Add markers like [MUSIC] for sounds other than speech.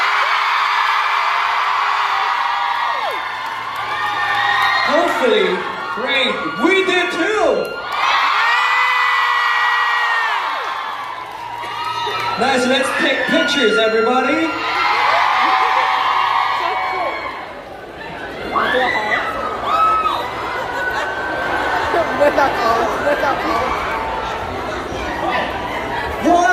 great. We did too! Nice, let's take pictures, everybody. [LAUGHS] [LAUGHS]